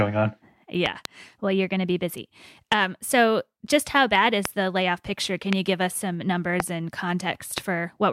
going on. Yeah. Well, you're going to be busy. Um, so, just how bad is the layoff picture? Can you give us some numbers and context for what